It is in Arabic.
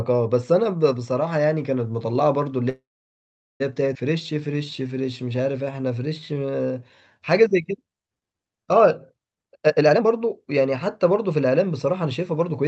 اه بس انا ب- بصراحه يعني كانت مطلعه برضو اللي هي بتاعت فريش فريش فريش مش عارف احنا فريش م- حاجه زي كده اه آه، الاعلام برضو يعني حتى برضو في الاعلام بصراحه انا شايفها برضو